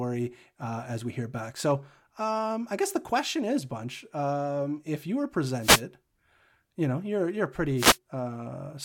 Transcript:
story uh, as we hear back. So um, I guess the question is, Bunch, um, if you were presented, you know, you're you're a pretty